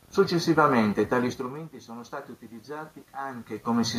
Successivamente tali strumenti sono stati utilizzati anche come